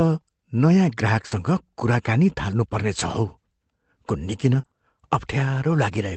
नयाँ ग्राहकसँग कुराकानी थाल्नुपर्ने छ हौ। कुन्नी किन अफ्ठ्यारो लागिरहेको